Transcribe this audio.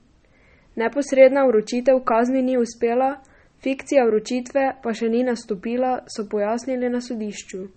Neposredna vročitev kazni ni uspela, fikcija vročitve pa še ni nastopila, so pojasnili na sodišču.